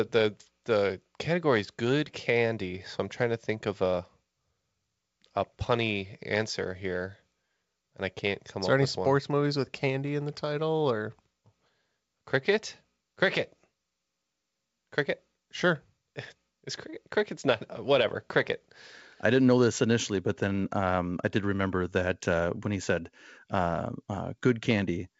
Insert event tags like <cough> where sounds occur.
the the category is good candy, so I'm trying to think of a a punny answer here, and I can't come. Is there up any sports one. movies with candy in the title or cricket? Cricket. Cricket. Sure. <laughs> Is cricket, cricket's not uh, whatever cricket. I didn't know this initially, but then um, I did remember that uh, when he said uh, uh, "good candy,"